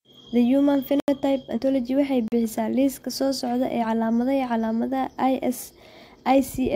The Human Phenotype Ontology waxay bixisaa liiska soo socda ee calaamadaha iyo calaamadaha ICF